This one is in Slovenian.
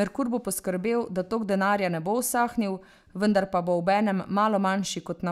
Merkur bo poskrbel, da tok denarja ne bo usahnil, vendar pa bo obenem malo manjši kot